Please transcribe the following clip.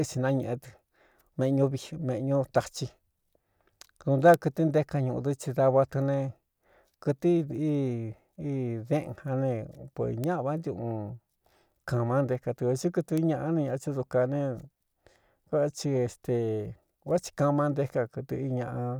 xin nañēꞌé tɨ méꞌñuviꞌ méꞌñu tachí dun ntáa kɨtɨ nté kan ñuꞌu dɨ́ tsi dava tɨ ne kɨtɨ iꞌɨ i deꞌnja ne kuēīñaꞌa vántiꞌꞌun kāmá ntéka tɨ ō sɨkɨtɨi ñāꞌa ne ñaꞌ cɨ́ dukā ne váꞌá chi este vá ti kama nté ka kɨtɨ ɨ ñaꞌa